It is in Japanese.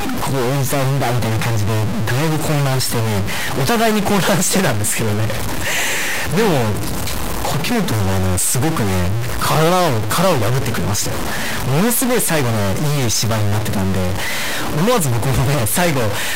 こう演じたらいいんだみたいな感じで、だいぶ混乱してね、お互いに混乱してたんですけどね。でも、柿本はね、すごくね、殻を、殻を破ってくれましたよ。ものすごい最後ね、いい芝居になってたんで、思わず僕もね最後